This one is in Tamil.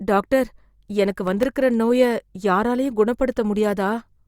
டாக்டர் எனக்கு வந்திருக்கிற நோய யாராலயும் குணப்படுத்த முடியாதா